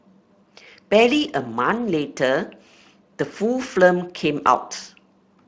barely a month later the full film came out